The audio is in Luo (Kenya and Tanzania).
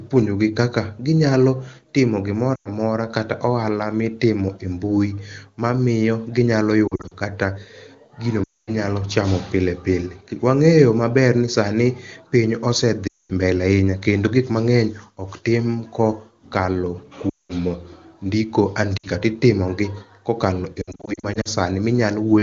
iouonjogi kaka ginyalo timo gimoro amora kata ohala mitimo embui mamiyo ginyalo yudop kata gino ginyalo chamo pile pile. Wang'eyo maber ni sani piny ose dhi mbele ahinya kendo gik mangeny ok tim kokalo kuom ndiko andika ti timo gi kokalo e mbui ma nyasani minyalo wuoyo